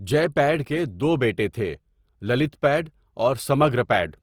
جےپیڈ کے دو بیٹے تھے للتپیڈ اور سمگرامپیڈ.